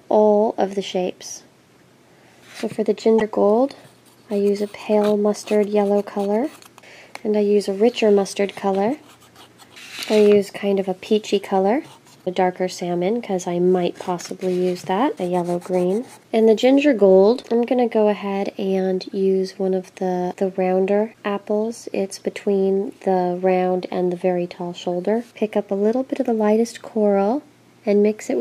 all of the shapes. So for the ginger gold, I use a pale mustard yellow color, and I use a richer mustard color. I use kind of a peachy color, a darker salmon because I might possibly use that, a yellow green. And the ginger gold, I'm going to go ahead and use one of the, the rounder apples. It's between the round and the very tall shoulder. Pick up a little bit of the lightest coral and mix it